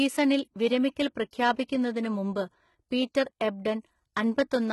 സീസണിൽ വിരമിക്കൽ പ്രഖ്യാപിക്കുന്നതിന് മുമ്പ് പീറ്റർ എബ്ഡൺ അന്‍പത്തൊന്നാം